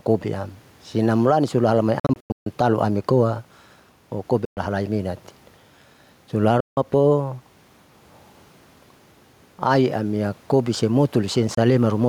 kobiam sinam lalin siuhalamai amanpun talu niloikoa alahai nimati sulaharuma po ai amia kobi motulisiem salemanhumoto